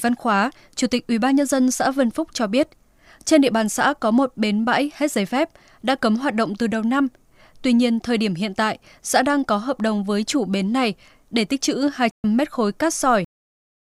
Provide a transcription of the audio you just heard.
Văn Khóa, Chủ tịch Ủy ban nhân dân xã Vân Phúc cho biết, trên địa bàn xã có một bến bãi hết giấy phép đã cấm hoạt động từ đầu năm. Tuy nhiên, thời điểm hiện tại, xã đang có hợp đồng với chủ bến này để tích trữ 200 mét khối cát sỏi